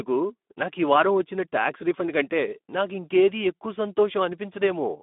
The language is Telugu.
నాకు ఈ వారం వచ్చిన టాక్స్ రిఫండ్ కంటే నాకింకేదీ ఎక్కువ సంతోషం అనిపించదేమో.